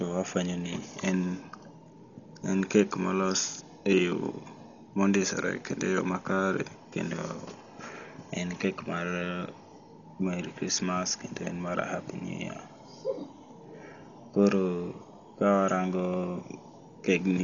to afwenyo ni en, en kek molos e yo mondisore kendo e yo makare. Kendo en kek mar Merry Christmas kendo en mar Happy New Year. Koro ka warango kegni